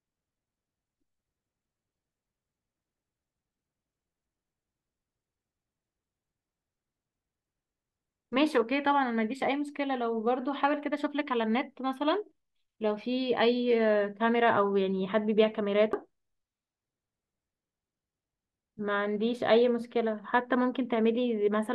ماشي اوكي طبعا أنا ما عنديش اي مشكله لو برضو حاول كده اشوف لك على النت مثلا لو في اي آه، كاميرا او يعني حد بيبيع كاميرات وكده ما عنديش اي مشكله حتى ممكن تعملي زي مثلا